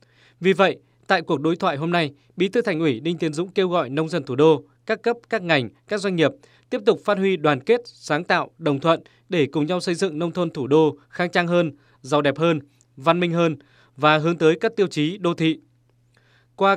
Vì vậy, Tại cuộc đối thoại hôm nay, Bí thư Thành ủy Đinh Tiến Dũng kêu gọi nông dân thủ đô, các cấp, các ngành, các doanh nghiệp tiếp tục phát huy đoàn kết, sáng tạo, đồng thuận để cùng nhau xây dựng nông thôn thủ đô khang trang hơn, giàu đẹp hơn, văn minh hơn và hướng tới các tiêu chí đô thị. Qua